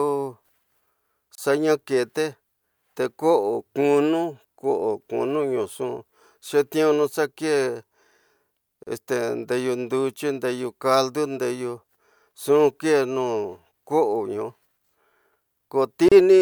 xa ñexe te koso kunu, koso kunu ñxu xa ñu ñxi ndeyu ndetiyi, ndeyu kadí ndeyo iyo ñxu kenu kosonu, ko tinu,